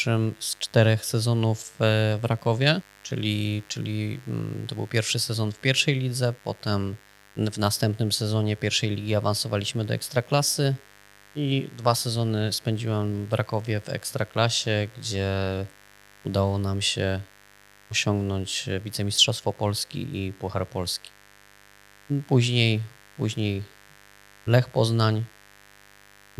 z czterech sezonów w Rakowie, czyli, czyli mm, to był pierwszy sezon w pierwszej lidze, potem w następnym sezonie pierwszej ligi awansowaliśmy do ekstraklasy i dwa sezony spędziłem w Rakowie w ekstraklasie, gdzie udało nam się osiągnąć wicemistrzostwo Polski i Puchar Polski. Później, później Lech Poznań,